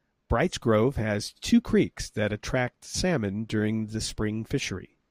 Brights Grove has two creeks that attract salmon during the spring fishery.